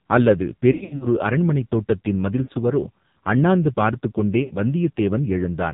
அல்லது பெரியதொரு அரண்மனைத் தோட்டத்தின் மதில் சுவரோ அண்ணாந்து பார்த்துக்கொண்டே வந்தியத்தேவன் எழுந்தான்.